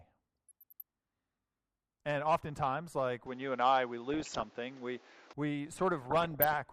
And oftentimes, like when you and I, we lose something, we, we sort of run back